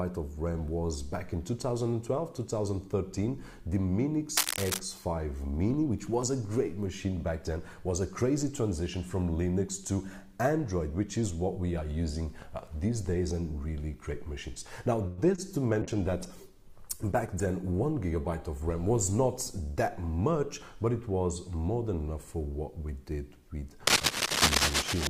of RAM was back in 2012 2013 the Minix X5 Mini which was a great machine back then was a crazy transition from Linux to Android, which is what we are using uh, these days and really great machines. Now, this to mention that back then one gigabyte of RAM was not that much, but it was more than enough for what we did with uh, these machines.